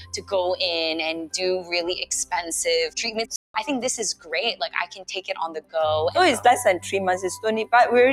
to go in and do really expensive treatments. I think this is great. Like I can take it on the go. So it's less than three months, it's only, but we're